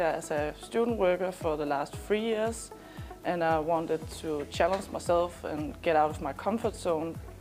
there as a student worker for the last three years and I wanted to challenge myself and get out of my comfort zone.